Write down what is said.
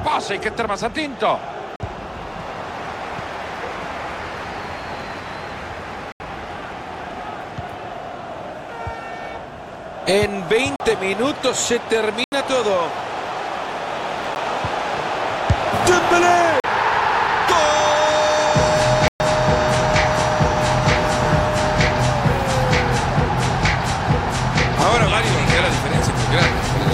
pase que estar más atento En 20 minutos se termina todo. ¡Dembélé! ¡Gol! Ahora Mario